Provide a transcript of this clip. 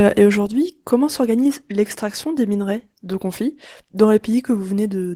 euh, et aujourd'hui, comment s'organise l'extraction des minerais de conflit dans les pays que vous venez de,